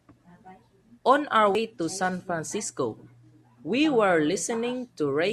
On our way to San Francisco, we were listening to reggae